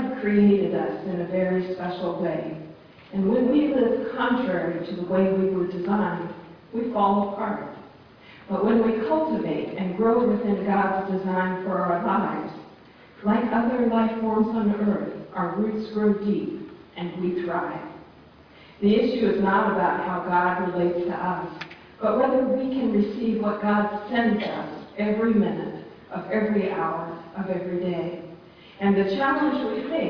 created us in a very special way. And when we live contrary to the way we were designed, we fall apart. But when we cultivate and grow within God's design for our lives, like other life forms on earth, our roots grow deep and we thrive. The issue is not about how God relates to us, but whether we can receive what God sends us every minute of every hour of every day. And the challenge we